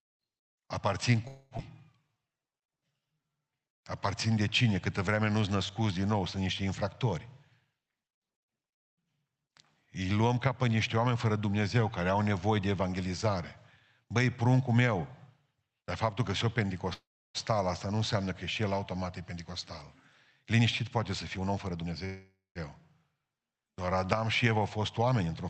Aparțin cui? Aparțin de cine? Câtă vreme nu-ți născuți din nou, sunt niște infractori. Îi luăm ca pe niște oameni fără Dumnezeu care au nevoie de evangelizare. Băi, pruncul meu, dar faptul că sunt eu pentecostal, asta nu înseamnă că și el automat e pentecostal. Liniștit poate să fie un om fără Dumnezeu. Doar Adam și Eva au fost oameni, într-un